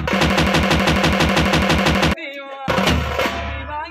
முக்குத்தியும் வாங்கி